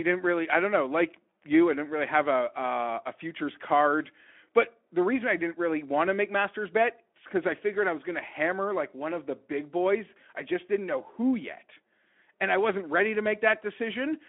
didn't really, I don't know, like you, I didn't really have a, a, a futures card. But the reason I didn't really want to make Masters bet is because I figured I was going to hammer like one of the big boys. I just didn't know who yet. And I wasn't ready to make that decision.